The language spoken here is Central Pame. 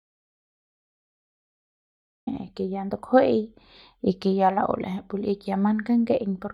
lje'e ke ya ndukjue'ei y ya la'u le'ejei pu l'ik ya man kange'eiñ por